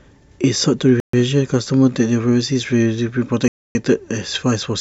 IT sought to reassure customers that their privacy is being protected as far as